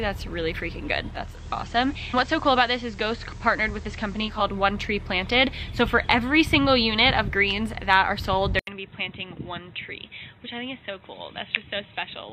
that's really freaking good. That's awesome. What's so cool about this is Ghost partnered with this company called One Tree Planted. So for every single unit of greens that are sold, they're gonna be planting one tree, which I think is so cool. That's just so special.